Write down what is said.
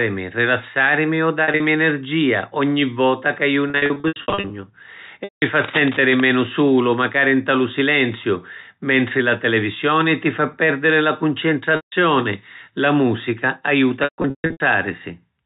rilassarimi o darimi enirgia ogni vota ca ju n’aju bisognu. E fa sentiri menu sulu macari nta lu silenziu. Mentri la televisioni ti fa perdiri la cuncintrazioni, la musica aiuta a cuncintrarisi.